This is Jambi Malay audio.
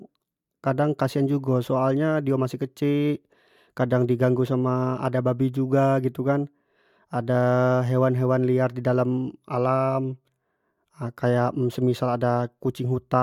kadang-kadang kasihan jugo soal nyo dio masih kecik, kadang di ganggu sama ado babi juga gitu kan, ada hewan-hewan liar di dalam alam nah kayak mis-missal-misalkan ada kucing